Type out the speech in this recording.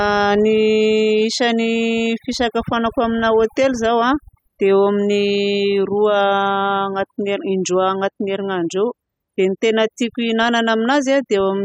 Ny isany fisakafoanako amina hotely zao dia eo amin'ny roa anaty indroa anatiny herinandro eo. Dia ny tena tiako hihinanana anazy dia eo